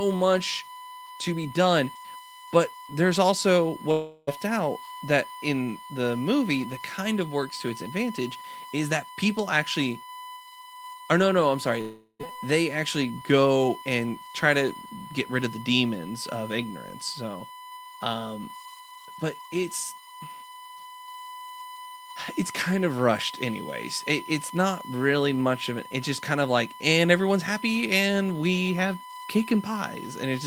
much to be done but there's also what's left out that in the movie that kind of works to its advantage is that people actually or no no i'm sorry they actually go and try to get rid of the demons of ignorance so um but it's it's kind of rushed anyways it, it's not really much of it it's just kind of like and everyone's happy and we have cake and pies and it's